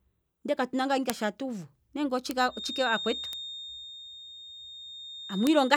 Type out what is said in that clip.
ndee katuna ngaa shoka atuuvu nenge otshike aakwetu, amwiilonga